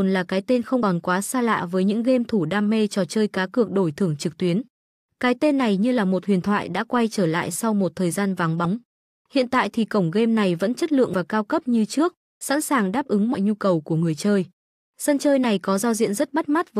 là cái tên không còn quá xa lạ với những game thủ đam mê trò chơi cá cược đổi thưởng trực tuyến. Cái tên này như là một huyền thoại đã quay trở lại sau một thời gian vắng bóng. Hiện tại thì cổng game này vẫn chất lượng và cao cấp như trước, sẵn sàng đáp ứng mọi nhu cầu của người chơi. Sân chơi này có giao diện rất bắt mắt